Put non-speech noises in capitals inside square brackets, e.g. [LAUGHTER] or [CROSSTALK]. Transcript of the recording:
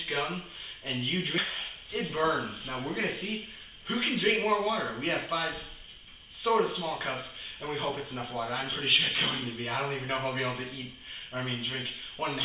gum and you drink it burns. Now we're gonna see who can drink more water. We have five sort of small cups, and we hope it's enough water. I'm pretty [LAUGHS] sure it's going to be. I don't even know if I'll be able to eat, or I mean drink, one and a